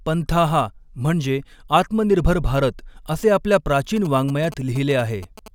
म्हणजे आत्मनिर्भर भारत असे आपल्या प्राचीन वाङ्मयात लिहिले आहे.